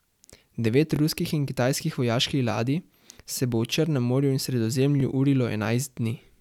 Devet ruskih in kitajskih vojaških ladij se bo v Črnem morju in Sredozemlju urilo enajst dni.